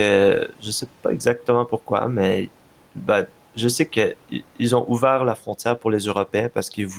que je sais pas exactement pourquoi, mais ben, je sais que i- ils ont ouvert la frontière pour les Européens parce qu'ils